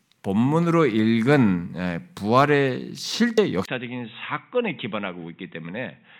본문으로 읽은 예, 부활의 실제 역사적인 사건에 기반하고 있기 때문에